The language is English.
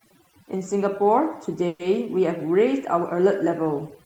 in Singapore today we have raised our alert level